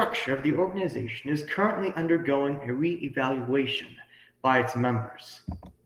structure of the organization is currently undergoing a re-evaluation by its members.